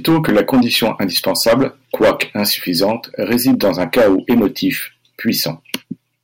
que la condition indispensable, quoique insuffisante, réside dans un chaos émotif puissant.